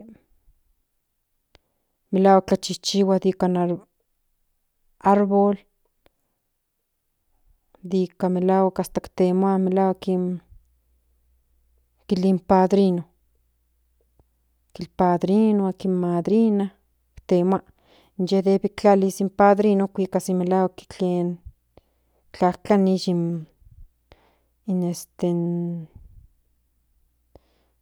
melahuak tlachichihua ika árbol nika melahuak hasta temua kilin padrino kin madrina temaka inye debe temakas in padrino ken tlajtlanis in este